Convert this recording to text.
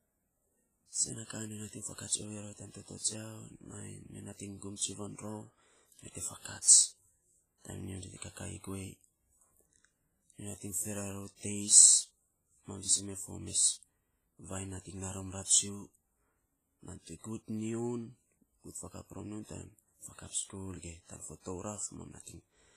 Sen a kaa nyo nating fakats ovei rou ya tan toto tsonyo nainy nyo nating gum tsivon rou, nyo te faakats, taim no te kakaii guei. Nyo nating ferera rou teis, mam fiisen men fo mes vainy nating na rom ratsiu, mam te gut te nyiun, gut fakap rom nyiun, tan fakap skul ge tan fo touraf mam nating